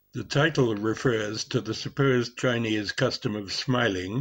The title refers to the supposed Chinese custom of smiling,